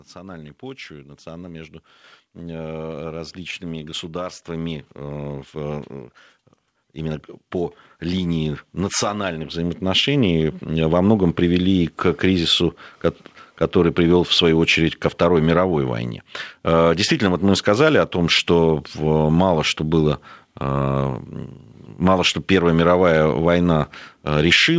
национальной почве, национально между э, различными государствами э, именно по линии национальных взаимоотношений во многом привели к кризису, который привел, в свою очередь, ко Второй мировой войне. Действительно, вот мы сказали о том, что мало что было Э, мало что Первая мировая война э, решила,